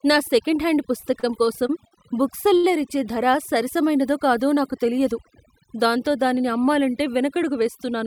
నా second hand పుస్తకం కోసం బుక్ సెల్లర్ ఇచ్చే ధర సరసమైనదో కాదో నాకు తెలియదు, దాంతో దానిని అమ్మాలంటే వెనకడుగు వేస్తున్నాను.